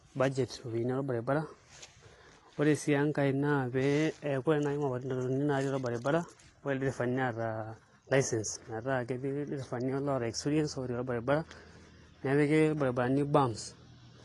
budget ropiyani orbaribara ore si enkae na eaku ntokitin natii orbaribara ore lder efani neeta licence metaa ketiu lderefani oota experience otii orbaribara nepiki rbaribarani bumps